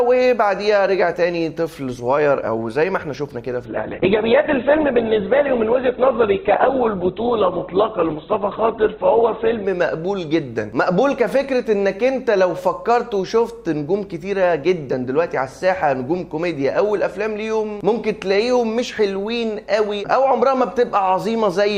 وبعديها رجع تاني طفل صغير او زي ما احنا شفنا كده في الاعلان ايجابيات الفيلم بالنسبه لي ومن وجهه نظري كاول بطولة بطوله مطلقه لمصطفى خاطر فهو فيلم مقبول جدا مقبول كفكره انك انت لو فكرت وشفت نجوم كتيره جدا دلوقتي على الساحه نجوم كوميديا اول افلام ليهم ممكن تلاقيهم مش حلوين قوي او عمرها ما بتبقى عظيمه زي